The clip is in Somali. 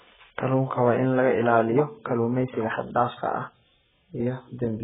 Kalluunka waa in laga ilaaliyo kalluumeysiga xad dhaafka ah iyo dembiyada.